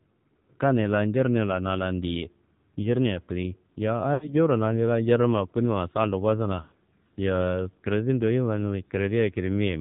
kanni la njirni la na lan diye njirniya kuni. Yowo hayi jowuro ngla, njirnumma kunuwa sandu kosuna, yowo kredi dawuye manimi, kredi akedi mea- ye,